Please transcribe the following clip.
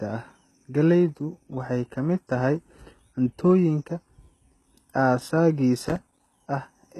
ah. Galleydu waxay ka mid tahay cuntooyinka aasaasiga ah